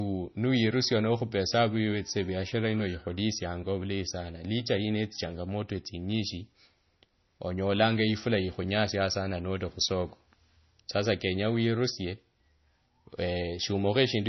mivwirusya nokhupa esavu yeuwo ebiashara yeno ikhulisianga ovulayi sana licha yiner etsivhangamo to estinyishi onyola yifula ikhunyasya sana nori khusoko sasa kenye wirusye shirulakho eshindu